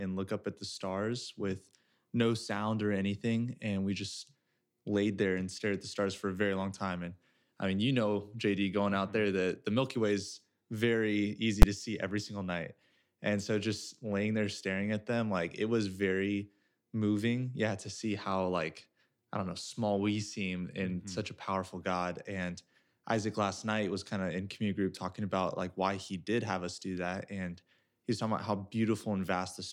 and look up at the stars with no sound or anything. And we just laid there and stared at the stars for a very long time. And I mean, you know, JD, going out there, that the Milky Way is very easy to see every single night. And so just laying there staring at them, like it was very moving. Yeah, to see how like, I don't know, small we seem in mm-hmm. such a powerful God. And Isaac last night was kind of in community group talking about like why he did have us do that. And he's talking about how beautiful and vast the